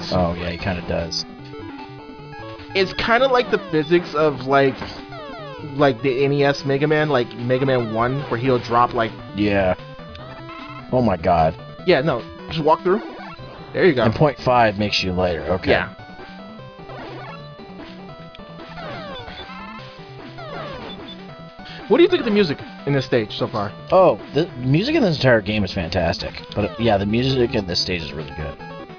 Oh yeah, he kind of does. It's kind of like the physics of like, like the NES Mega Man, like Mega Man One, where he'll drop like. Yeah. Oh my God. Yeah. No. Just walk through. There you go. And 0.5 makes you lighter. Okay. Yeah. What do you think of the music in this stage so far? Oh, the music in this entire game is fantastic. But yeah, the music in this stage is really good.